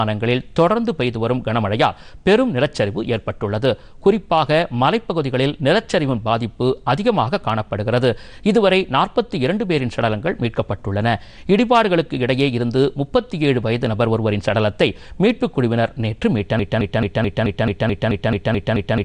மாகாணங்களில் தொடர்ந்து பெய்து வரும் கனமழையால் பெரும் நிலச்சரிவு ஏற்பட்டுள்ளது குறிப்பாக மலைப்பகுதிகளில் நிலச்சரிவின் பாதிப்பு அதிகமாக காணப்படுகிறது இதுவரை நாற்பத்தி இரண்டு பேரின் சடலங்கள் மீட்கப்பட்டுள்ளன இடிபாடுகளுக்கு இடையே இருந்து முப்பத்தி ஏழு வயது நபர் ஒருவரின் சடலத்தை மீட்புக் குழுவினர் நேற்று மீட்டனர்